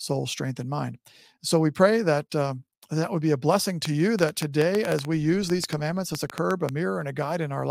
soul, strength, and mind. So we pray that uh, that would be a blessing to you that today, as we use these commandments as a curb, a mirror, and a guide in our